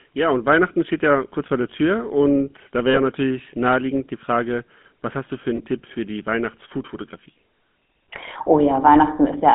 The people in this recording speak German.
Ja, und Weihnachten steht ja kurz vor der Tür und da wäre natürlich naheliegend die Frage, was hast du für einen Tipp für die Weihnachtsfood-Fotografie? Oh ja, Weihnachten ist ja